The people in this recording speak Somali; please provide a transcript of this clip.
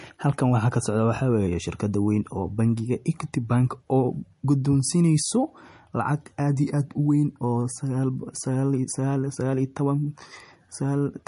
Halkan waxa ka socdoo waxa waye, shurkadda bangiga Equity bank gudeysineyso lacag aad iyo aad u weyn, dariqdda markay sagal iyo toban